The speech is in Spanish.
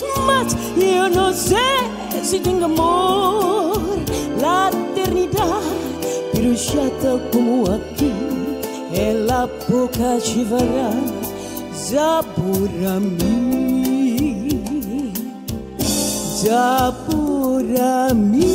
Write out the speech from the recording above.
más. Yo no sé si tengo amor, la eternidad, pero ya tal como aquí, en la boca llevará sabor a mí, sabor a mí.